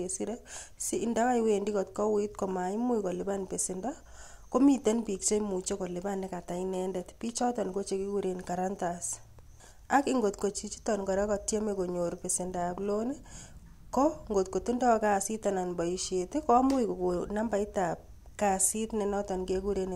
chekeserei sindakawendi kot kouuit komaimuch kolipani besendo komitei biik chekalipan nekata inendet. Biichoto ko chekikuuren guarantors ak ngotko chichito kora kokatieme konyor besendoab loan ko ngotko tindoi kasit anan boisiet komuch kokon nambaritab kasit nenoton kekuren